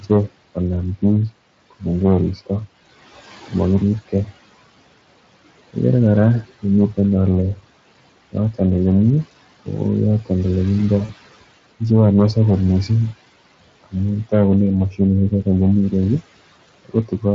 konam biik kopun koristo ngomo kiribgee, oger koraa yuu miten ole yoton ole mii ko yoton ole kindo che komyoso kot missing amun togunen moshinishek choton che mii ireyu Ako tugot